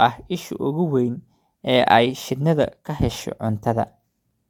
ah isha ugu weyn ee ay shinnidu ka hesho cuntada.